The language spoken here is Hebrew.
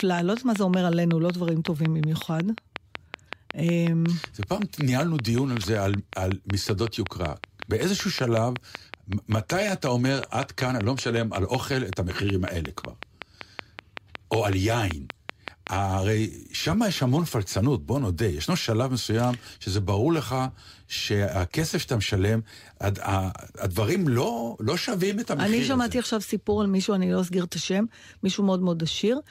לא יודעת מה זה אומר עלינו, לא דברים טובים במיוחד. אמ, זה פעם ניהלנו דיון על זה, על, על מסעדות יוקרה. באיזשהו שלב, מתי אתה אומר, עד כאן אני לא משלם על אוכל את המחירים האלה כבר? או על יין. הרי שם יש המון פלצנות, בוא נודה. ישנו שלב מסוים שזה ברור לך שהכסף שאתה משלם, הד, הדברים לא, לא שווים את המחיר הזה. אני שמעתי עכשיו סיפור על מישהו, אני לא אסגיר את השם, מישהו מאוד מאוד עשיר,